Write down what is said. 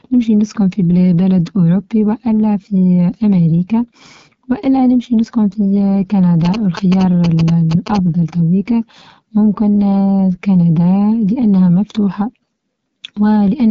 نمشي نسكن في بلا بلد أوروبي وإلا في أمريكا وإلا نمشي نسكن في كندا الخيار الأفضل كوليكا ممكن آآ كندا لأنها مفتوحة ولأنها